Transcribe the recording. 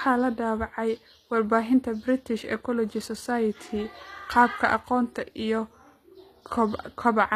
waxaa la daabacay waabaahinta British Ecological Society - Qaabka Aqoonta iyo Kobaca (MEE).